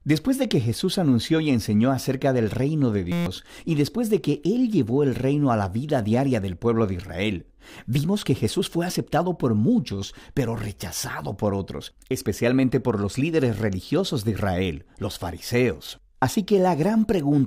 Después de que Jesús anunció y enseñó acerca del reino de Dios, y después de que Él llevó el reino a la vida diaria del pueblo de Israel, Vimos que Jesús fue aceptado por muchos, pero rechazado por otros, especialmente por los líderes religiosos de Israel, los fariseos. Así que la gran pregunta